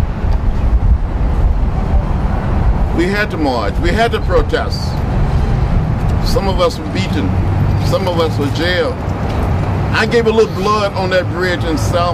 We had to march. We had to protest. Some of us were beaten. Some of us were jailed. I gave a little blood on that bridge in Selma.